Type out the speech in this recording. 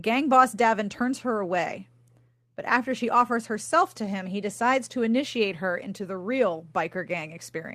gang boss Davin turns her away. But after she offers herself to him, he decides to initiate her into the real biker gang experience.